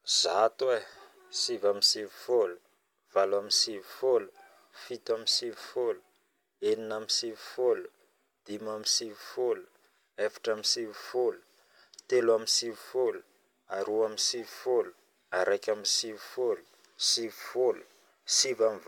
Zato e, sivy amby sivifolo, valo amby sivifolo, fito amby sivifolo, enina amby sivifolo, dimy amby sivifolo, efatra amby sivifolo, telo amby sivifolo, aroa amby sivifolo, araika amby sivifolo, sivifolo, sivy amby